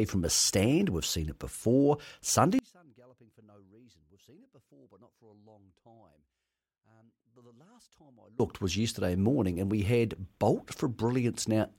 from a stand. We've seen it before. Sundees looked was yesterday morning, and we had Bolt for Brilliance now